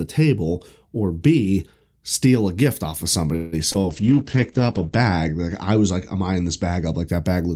the table, or B, steal a gift off of somebody. So if you picked up a bag, like I was like, am i in this bag up. Like that bag